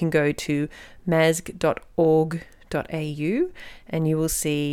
can go to masg.org www.thebrandingcoach.com.au and you will see